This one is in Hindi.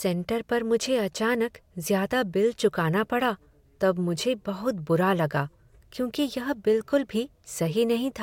सेंटर पर मुझे अचानक ज्यादा बिल चुकाना पड़ा तब मुझे बहुत बुरा लगा क्योंकि यह बिलकुल भी सही नहीं